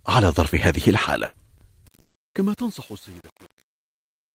على ظرف هذه الحالة كما تنصح السيدة كونيل الراغبين